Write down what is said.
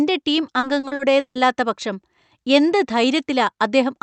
എന്‍റെ ടീം അംഗങ്ങളുടേതല്ലാത്ത പക്ഷം എന്ത് ധൈര്യത്തിലാ അദ്ദേഹം